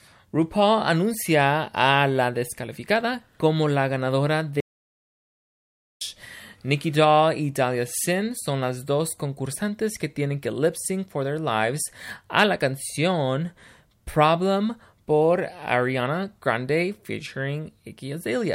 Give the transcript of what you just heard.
RuPaul anuncia a la descalificada como la ganadora del Nikki Daw y Dahlia Sin son las dos concursantes que tienen que lip sync for their lives a la canción Problem por Ariana Grande featuring Iggy Azalea.